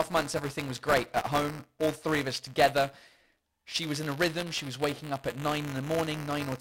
months everything was great at home, all three of us together. She was in a rhythm. She was waking up at nine in the morning, nine or